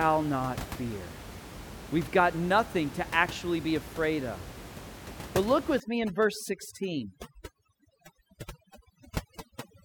not fear. We've got nothing to actually be afraid of. But look with me in verse 16.